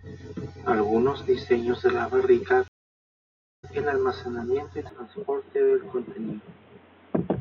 Algunos diseños de la barrica el almacenamiento y el transporte del contenido.